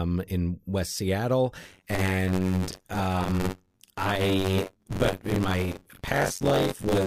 um in West Seattle, and um I but in my past life was